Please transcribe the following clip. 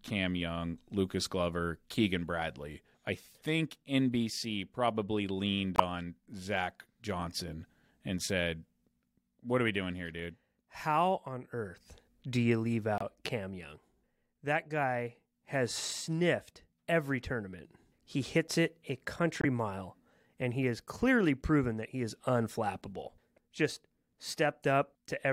Cam Young, Lucas Glover, Keegan Bradley. I think NBC probably leaned on Zach Johnson and said, What are we doing here, dude? How on earth do you leave out Cam Young? That guy has sniffed every tournament. He hits it a country mile, and he has clearly proven that he is unflappable. Just stepped up to